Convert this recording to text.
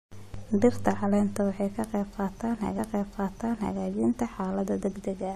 Dhirta caleenta waxay ka qayb qaataan hagaajinta xaaladda deegaanka.